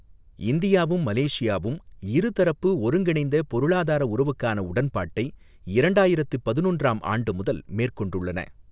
இந்தியாவும் மலேசியாவும் இரு தரப்பு ஒருங்கிணைந்த பொருளாதார உறவுக்கான உடன்பாட்டை இரண்டாயிரத்து பதினொன்றாம் ஆண்டு முதல் மேற்கொண்டுள்ளன.